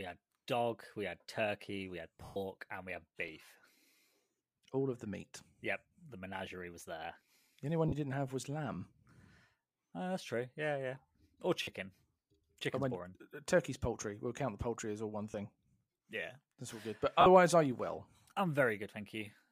had dog, we had turkey, we had pork, and we had beef. All of the meat. Yep, the menagerie was there. The only one didn't have was lamb. Uh, that's true. Yeah, yeah. Or chicken. Chicken's boring. Turkey's poultry. We'll count the poultry as all one thing. Yeah, that's all good. But otherwise, are you well? I'm very good, thank you.